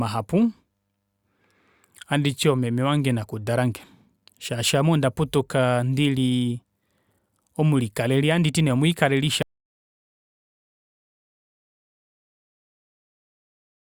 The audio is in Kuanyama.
mahapu, ohanditi omeme wange nakudalange, shaashi aame onda putuka ndili omulikaleli oha nditi nee shaashi